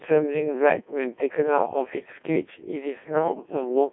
trembling wreck when taken out of its cage IT is now A walking